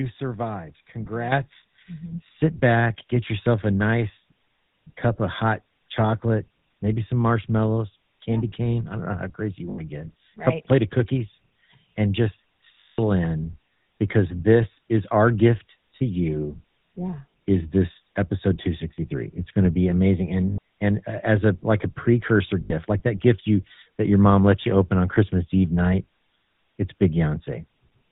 survived. Congrats. Mm-hmm. Sit back, get yourself a nice cup of hot chocolate, maybe some marshmallows, candy cane. I don't know how crazy you to get. Right. Couple, plate of cookies and just settle in because this is our gift to you. Yeah. Is this episode 263. It's going to be amazing and and uh, as a like a precursor gift, like that gift you that your mom let you open on Christmas Eve night, it's Big Yancey.